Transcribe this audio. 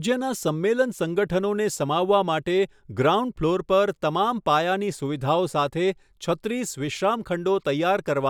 રાજ્યનાં સંમેલન સંગઠનોને સમાવવા માટે ગ્રાઉન્ડ ફ્લોર પર તમામ પાયાની સુવિધાઓ સાથે છત્રીસ વિશ્રામખંડો તૈયાર